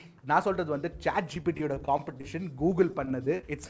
நான் சொல்கிறது வந்து சாட் ஜிபிடியோட காம்படிஷன் கூகுள் பண்ணது இட்ஸ்